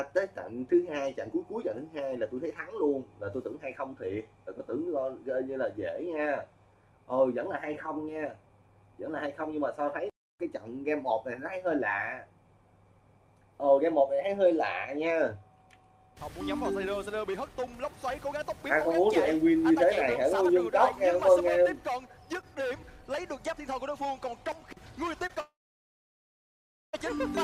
tới trận thứ hai trận cuối cuối trận thứ hai là tôi thấy thắng luôn là tôi tưởng hai không thiệt là tôi tưởng như là dễ nha ờ vẫn là hai không nha vẫn là hai không nhưng mà sao thấy cái trận game một này thấy hơi lạ ờ game một này thấy hơi lạ nha họ muốn nhắm vào Sider, Sider bị hất tung, lốc xoáy cố gắng tốc biến, cố gắng chạy. Anh ta chạy thế này, hãy đâu dương nhưng mà ơn em. Tiếp cận, dứt điểm, lấy được giáp thiên thần của đối phương. Còn trong người tiếp cận chính và